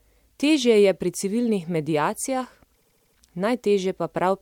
Težje je pri civilnih mediacijah, najtežje pa prav